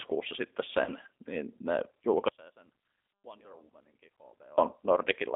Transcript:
maaliskuussa sitten sen, niin ne julkaisee HBO Nordicilla